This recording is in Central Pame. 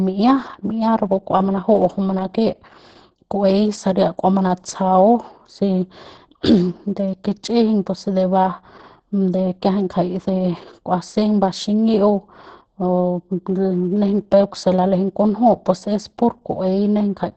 mi'ia mi'ia rapu kua manaju'u manake ku'uei saria kua manatsjau si de kich'ijiñ pus de ba de kiajai de de kua sejeiñ ba xiñi'iu nejeiñ peuk se lalejeiñ kunju pus es pur ku'uei nejeiñ ngjai